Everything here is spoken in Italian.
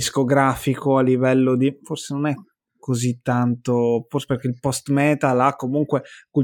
discografico, a livello di forse non è così tanto, forse perché il post metal ha comunque